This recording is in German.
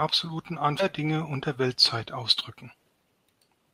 absoluten Anfang Dinge und der Weltzeit ausdrücken.